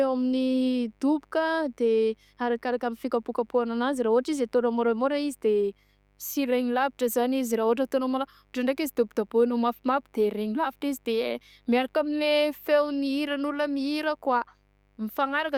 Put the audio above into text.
feo amin'ny doboka de arakaraka ny fikapokapohagna ananzy ra ôhatra izy ataonao môramôra tsy regny lavitra zany izy ra ôhatra ataonao môra; ra ôhatra ndraiky izy dabodanao ataonao mafimafy de regny lavitra izy de miaraka amle feon'ny mihira feogn'olona mihira kôa; mifagnaraka